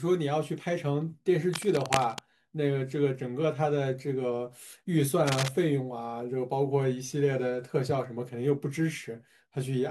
说你要去拍成电视剧的话，那个这个整个它的这个预算啊、费用啊，就包括一系列的特效什么，肯定又不支持它去